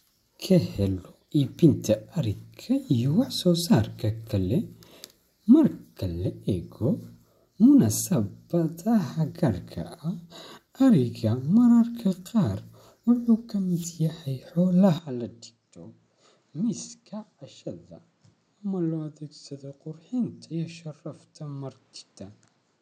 kahelih ibin tavarika iyo wax sosarka, Kali markali munasabtha karga aah ariga mararga qaar waxy kameer yahay xola lagatoh miskabcashada qurxinta hsarafta martitha